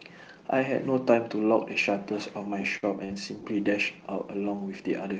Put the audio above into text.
I had no time to lock the shutters of my shop and simply dashed out along with the other